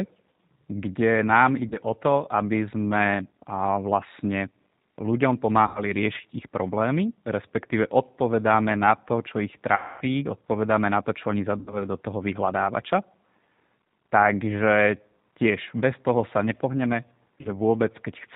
kde nám ide o to, aby sme a vlastne ľuďom pomáhali riešiť ich problémy, respektíve odpovedáme na to, čo ich trápi, odpovedáme na to, čo oni zadávajú do toho vyhľadávača. Takže tiež bez toho sa nepohneme, vôbec keď